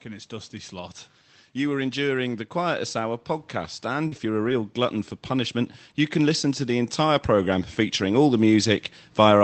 in its dusty slot. You were enduring the Quietus Hour podcast, and if you're a real glutton for punishment, you can listen to the entire programme featuring all the music via